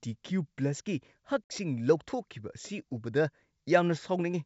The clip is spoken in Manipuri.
ꯇꯤ. ꯀ꯭ꯌꯨ.+ ꯀꯤ ꯍꯛꯁꯤꯡ ꯂꯧꯊꯣꯛꯈꯤꯕ ꯑꯁꯤ ꯎꯕꯗ ꯌꯥꯝꯅ ꯁꯥꯎꯅꯤꯡꯉꯤ